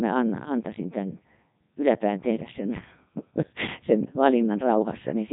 mä anna, antaisin tämän yläpään tehdä sen, sen valinnan rauhassa, niin